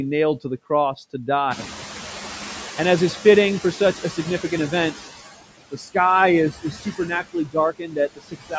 nailed to the cross to die. And as is fitting for such a significant event, the sky is, is supernaturally darkened at the sixth